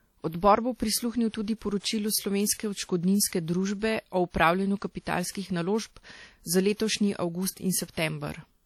Odbor bo prisluhnil tudi poročilu Slovenske odškodninske družbe o upravljanju kapitalskih naložb za letošnji avgust in september.